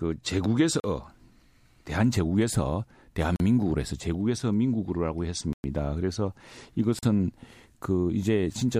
그 제국에서 대한제국에서 대한민국으로 해서 제국에서 민국으로라고 했습니다. 그래서 이것은 그 이제 진짜로